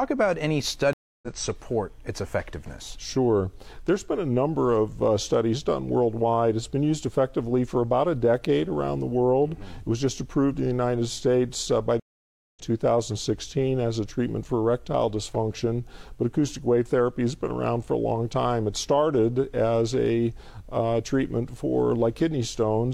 about any studies that support its effectiveness. Sure. There's been a number of uh, studies done worldwide. It's been used effectively for about a decade around the world. It was just approved in the United States uh, by 2016 as a treatment for erectile dysfunction. But acoustic wave therapy has been around for a long time. It started as a uh, treatment for like kidney stones,